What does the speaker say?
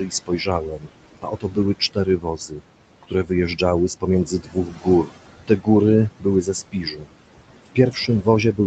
i spojrzałem, a oto były cztery wozy, które wyjeżdżały z pomiędzy dwóch gór. Te góry były ze spiżu. W pierwszym wozie były